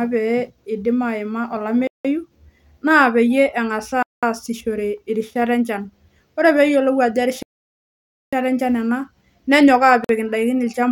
pee eim olameyu naa peyie engas aasishore erishata enchan ,ore peyiolou ajo erishata enchan ena , nenyok apik indaiki